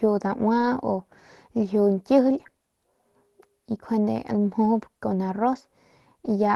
daua y lju ñkijil y njuande mjup kun arroz y ya